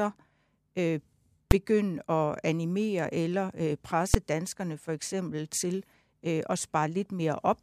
øh, begynde at animere eller øh, presse danskerne for eksempel til øh, at spare lidt mere op.